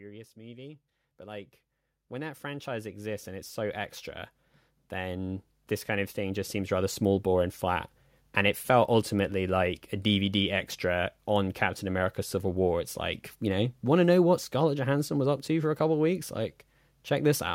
Furious movie. But like when that franchise exists and it's so extra, then this kind of thing just seems rather small bore and flat. And it felt ultimately like a DVD extra on Captain America Civil War. It's like, you know, want to know what Scarlett Johansson was up to for a couple of weeks? Like, check this out.